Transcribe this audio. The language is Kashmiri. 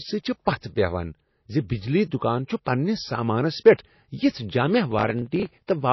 سۭتۍ چھےٚ پژھ بہیان زِ بجلی دٗکان چھٗ پننس سامانس پیٹھ یژھہ جامع وارنٹی تہٕ